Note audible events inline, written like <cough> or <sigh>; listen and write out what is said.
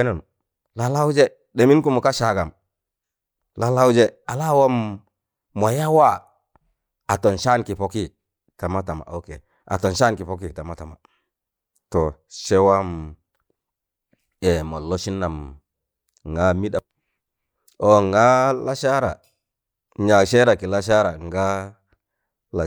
kwẹnụm lalaujẹ ɗemịn kụmụk ka saagam lalauje a lawọm moya waa atọn saan ki poki tama tama ok aton saan kị pọkịị tama tama to sẹ waam <hesitation> mon lọsịn nam ngaa mịɗa, ọ ngaa lasara nyaag sẹẹra ki lasara ngaa